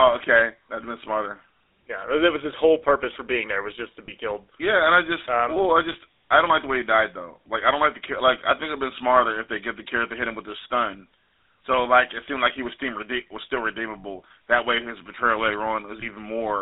okay, that'd been smarter. Yeah, that was his whole purpose for being there was just to be killed. Yeah, and I just um, well, I just I don't like the way he died though. Like I don't like the like I think it'd been smarter if they get the character hit him with the stun. So like it seemed like he was steam rede- was still redeemable. That way his betrayal later on was even more